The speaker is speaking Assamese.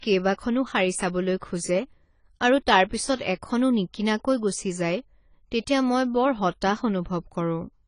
কেইবাখনো শাৰী চাবলৈ খোজে আৰু তাৰ পিছত এখনো নিকিনাকৈ গুচি যায় তেতিয়া মই বৰ হতাশ অনুভৱ কৰোঁ।